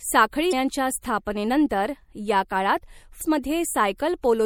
साखळी सामन्यांच्या स्थापनेनंतर या काळात फ्रान्समध्ये सायकल